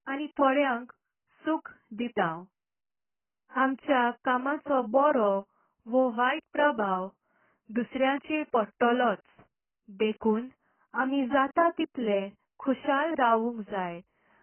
आनी। तोदेंक सुख दीतां आमच्या कामाचो बरो वयत परभाव। दुसऱ्यां चार पडतोलोच देवखून आमी जाता टिट्लें। खुशी रवूनक जायआनी